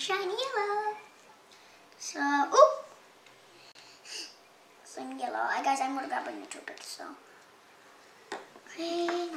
yellow. So, ooh, Sun yellow. I guess I'm going to grab a new Q-tip, so.